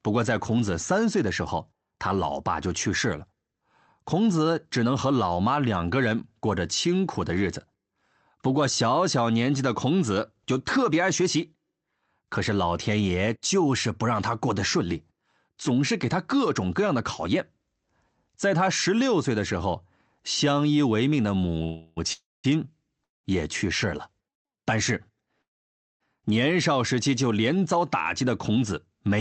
不过，在孔子三岁的时候，他老爸就去世了，孔子只能和老妈两个人过着清苦的日子。不过，小小年纪的孔子就特别爱学习，可是老天爷就是不让他过得顺利，总是给他各种各样的考验。在他十六岁的时候，相依为命的母亲也去世了，但是，年少时期就连遭打击的孔子没